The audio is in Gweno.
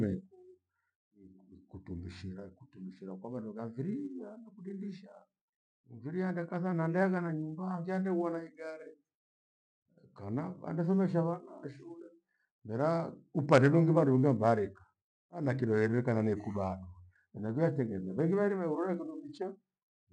ku- ikutumishira- kutumishira kwa vandu vya mfirii hiya handu kudidisha mfiri hande kathana andeaghana na nyumba hagheanda huwa na ighare. Lekana andethomesha vana shule. Mera uparilo luva ndio ndio mvareka ana kirwerwe kana niikuvaadu. Henachio wategemea vekirwaremo urwerwe kindo kichaa,